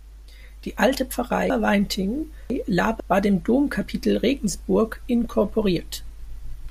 Die alte Pfarrei Laberweinting war dem Domkapitel Regensburg inkorporiert.